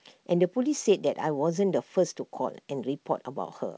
and the Police said that I wasn't the first to call and report about her